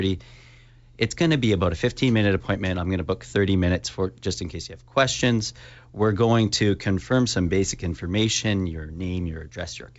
It's going to be about a 15 minute appointment. I'm going to book 30 minutes for just in case you have questions. We're going to confirm some basic information: your name, your address, your